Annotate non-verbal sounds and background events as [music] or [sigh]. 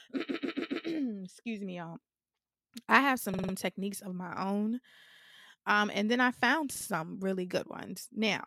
[clears throat] Excuse me, y'all. I have some techniques of my own. Um, and then I found some really good ones. Now,